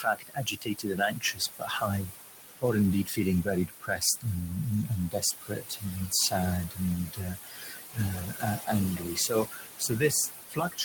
fact agitated and anxious, but high or indeed feeling very depressed and, and, and desperate and sad and uh, uh, uh angry. So, so this fluctuation